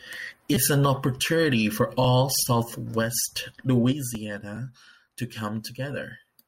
It's an opportunity for all Southwest Louisiana to come togethe.